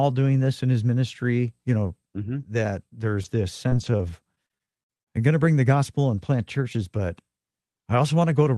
doing this in his ministry, you know, mm-hmm. that there's this sense of, I'm going to bring the gospel and plant churches, but I also want to go to